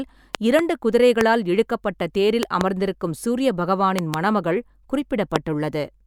இரண்டு குதிரைகளால் இழுக்கப்பட்ட தேரில் அமர்ந்திருக்கும் சூரிய பகவானின் மணமகள் குறிப்பிடப்பட்டுள்ளது.